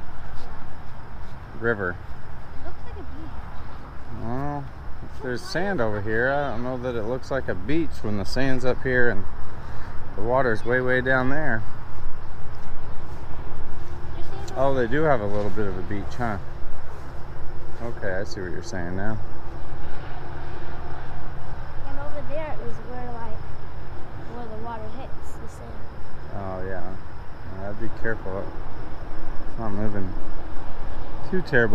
River. It looks like a beach. Well, if there's sand over here, I don't know that it looks like a beach when the sand's up here and the water's way, way down there. Oh, they do have a little bit of a beach, huh? Okay, I see what you're saying now. it's the same. Oh yeah. I'd be careful. It's not moving too terribly